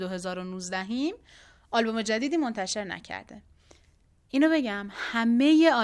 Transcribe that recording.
2019 هیم آلبوم جدیدی منتشر نکرده اینو بگم همه